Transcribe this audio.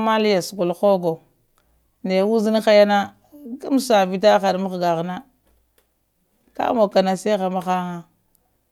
mallans gull ghuwogo naya uzinihayana gama sa vita hahaɗe maghgana ka munka nasik a mahanga